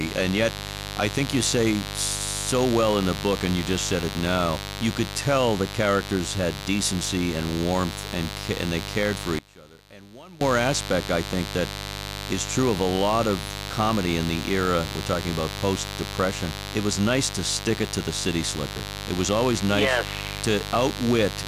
and yet I think you say so well in the book, and you just said it now. You could tell the characters had decency and warmth, and and they cared for each other. And one more aspect, I think that is true of a lot of comedy in the era we're talking about post depression. It was nice to stick it to the city slicker. It was always nice yes. to outwit